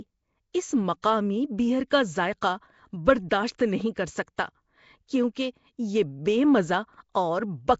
اس مقامی بیئر کا ذائقہ برداشت نہیں کر سکتا کیونکہ یہ بے مزہ اور